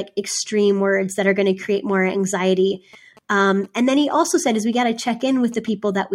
like extreme words that are going to create more anxiety. Um, and then he also said, is we got to check in with the people that